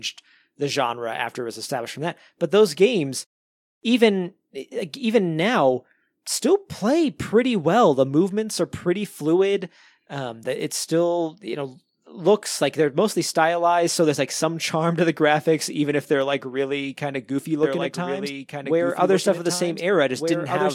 the genre after it was established from that. But those games, even even now, still play pretty well. The movements are pretty fluid. Um, it's still, you know, looks like they're mostly stylized, so there's like some charm to the graphics, even if they're like really kind of goofy looking at times. Where other stuff of the same era just didn't have